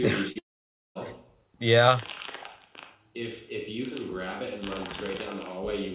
do health? Yeah if if you can grab it and run straight down the hallway, you